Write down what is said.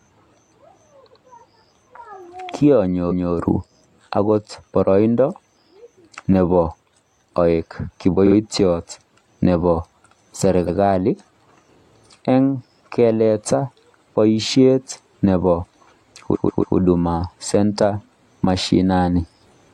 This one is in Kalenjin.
kironyoru akot baroindo nebo aek kiboityeot nebo sereikali en keleta boishet nebo huduma center mashinani